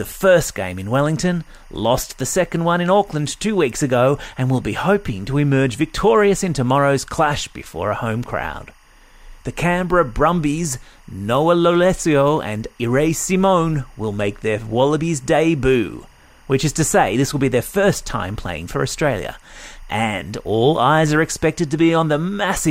first game in Wellington, lost the second one in Auckland two weeks ago, and will be hoping to emerge victorious in tomorrow's clash before a home crowd. The Canberra Brumbies, Noah Lolesio and Irae Simone will make their Wallabies debut, which is to say this will be their first time playing for Australia. And all eyes are expected to be on the massive